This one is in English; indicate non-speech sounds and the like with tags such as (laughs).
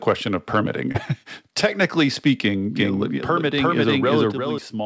question of permitting. (laughs) Technically speaking, permitting is a relatively